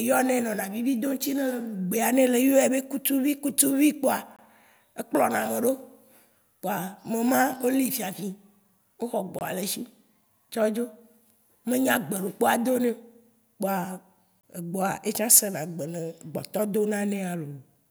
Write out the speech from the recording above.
eyɔnɛ nɔna vivi do ŋ'tsi Ne ele ɖu gbea, ne wo yɔne: kutuvi kutuvi kpoa, ekplɔna medo, kpoa, mema, wòli fiafi. Wo xɔ gbɔa le si tso dzo. Me nya gbe ɖekpoa adone. Kpoa egbɔa, etsã sena gbe ne gbɔtɔ dona ne loo.